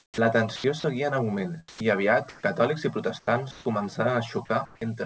La tensió seguí en augment, i aviat catòlics i protestants començaren a xocar entre